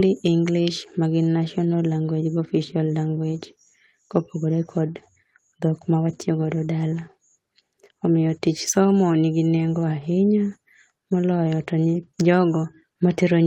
english ma gin national language go official language kopogore kod dhok mawatiyo go dala. Omiyo tich somo nigi nengo ahinya, moloyo to jogo matero